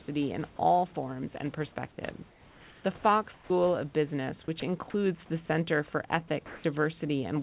diversity in all forms and perspectives. The Fox School of Business, which includes the Center for Ethics, Diversity, and